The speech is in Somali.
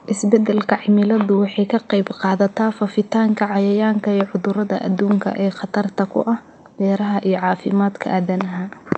Isbeddelka cimiladu waxay ka qayb qaadataa faafitaanka cayayaanka iyo cudurrada adduunka ee khatarta ku ah beeraha iyo caafimaadka aadanaha.